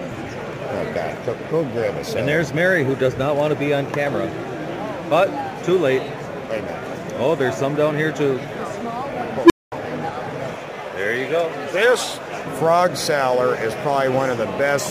Oh God, go, go grab us. And there's Mary who does not want to be on camera. But, too late. Amen. Oh, there's some down here too. There you go. This frog cellar is probably one of the best